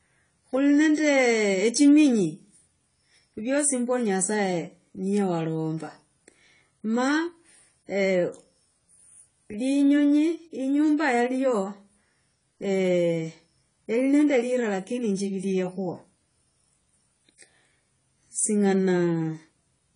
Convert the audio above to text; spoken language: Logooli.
khuli nende eeh, emichiminyi vyosi mbwo nyasaye niyewalonga. Ma eeh linyonyi inyumba yalyo eeh, eli nende lira lakini njikiliekhwo, singanaa